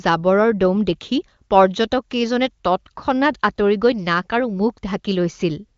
জাবৰৰ দ'ম দেখি পৰ্যটককেইজনে তৎক্ষণাত আঁতৰি গৈ নাক আৰু মুখ ঢাকি লৈছিল।